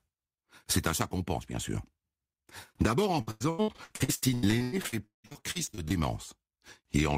C'est à ça qu'on pense, bien sûr. D'abord en prison, Christine l'aînée fait plusieurs crises de démence. Et en